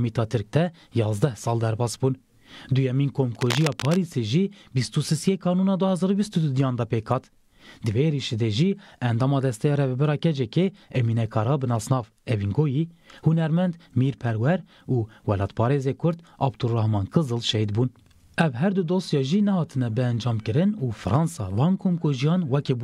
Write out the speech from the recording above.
mita Türk'te yazda sal derbas bun. Düyemin komkojiya Paris'e jî 23 kanuna 2022 diyanda pekat. Divê êrişîdejî endama desteya revebera kecekê Emîne Kara bi nasnav Mir hunermend Mîrperwer û Welatparêzê Kurd Abdurrahman Kızıl şehit bun. Ev her du dosya jî nehatine beencamkirin û Fransa van komkojiyan weke